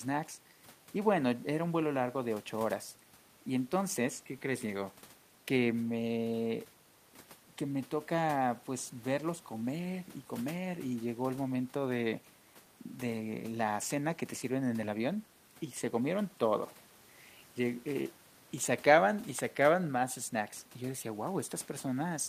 snacks. Y bueno, era un vuelo largo de ocho horas. Y entonces, ¿qué crees, Diego? Que me, que me toca pues verlos comer y comer y llegó el momento de, de la cena que te sirven en el avión y se comieron todo. Lle- eh, y sacaban y sacaban más snacks. Y yo decía, wow, estas personas